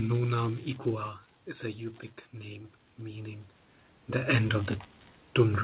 "Nunam Iqua" is a Yupik name meaning "the end of the tundra".